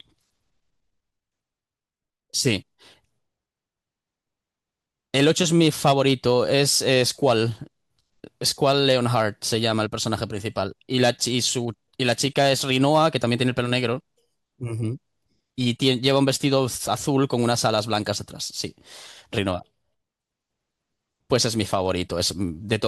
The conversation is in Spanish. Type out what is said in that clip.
Sí. El 8 es mi favorito, es, es cuál. Squall Leonhart se llama el personaje principal. Y la, chi- y su, y la chica es Rinoa, que también tiene el pelo negro. Ujú. Y tie- lleva un vestido z- azul con unas alas blancas detrás. Sí, Rinoa. Pues es mi favorito, es mm, de todos